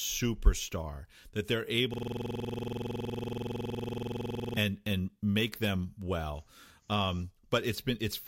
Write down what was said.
superstar that they're able and and make them well. Um, but it's been it's